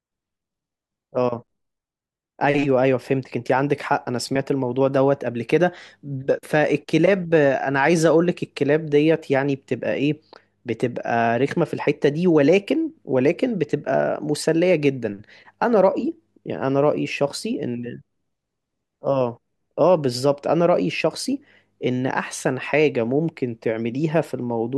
اه ايوه ايوه فهمتك انت عندك حق انا سمعت الموضوع دوت قبل كده ب... فالكلاب انا عايز اقولك الكلاب ديت يعني بتبقى ايه بتبقى رخمة في الحتة دي ولكن ولكن بتبقى مسلية جدا انا رأيي يعني انا رأيي الشخصي ان اه اه بالظبط انا رأيي الشخصي ان احسن حاجة ممكن تعمليها في الموضوع